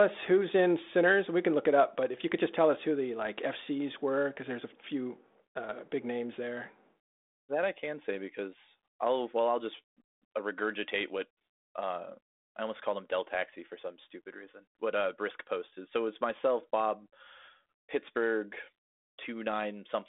us who's in Sinners? We can look it up, but if you could just tell us who the like FCs were, because there's a few uh, big names there. That I can say because I'll well I'll just uh, regurgitate what uh, I almost called him Del Taxi for some stupid reason. What uh, Brisk Post is. So it's myself, Bob, Pittsburgh, two nine